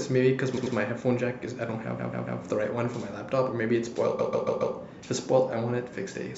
it's maybe cause my headphone jack is I don't have the right one for my laptop or maybe it is spoiled if it's spoiled I want it fixed because it's